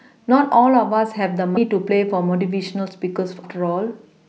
not all of us have the money to play for motivational Speakers after all